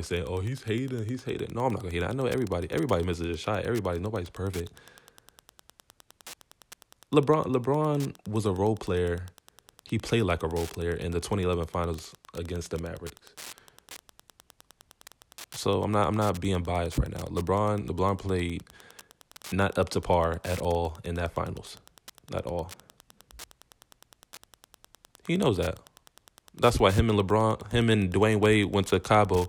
say, oh, he's hating, he's hating. No, I'm not gonna hate. I know everybody. Everybody misses a shot. Everybody, nobody's perfect. LeBron LeBron was a role player. He played like a role player in the 2011 finals against the Mavericks. So I'm not I'm not being biased right now. LeBron LeBron played not up to par at all in that finals. Not all. He knows that. That's why him and LeBron, him and Dwyane Wade went to Cabo